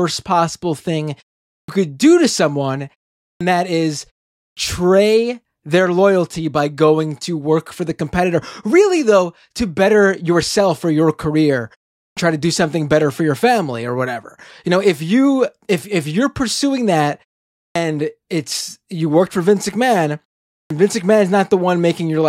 possible thing could do to someone, and that is betray their loyalty by going to work for the competitor. Really, though, to better yourself or your career try to do something better for your family or whatever. You know, if you if if you're pursuing that and it's you worked for Vince McMahon and Vince McMahon is not the one making your